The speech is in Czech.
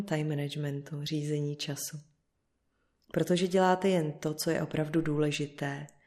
time managementu, řízení času. Protože děláte jen to, co je opravdu důležité